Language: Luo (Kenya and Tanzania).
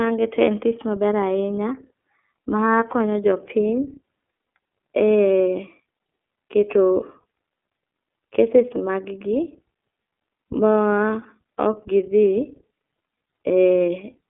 karange to en tich maber ahinya, makonyo jopiny e keto cases mag gi ma ok githi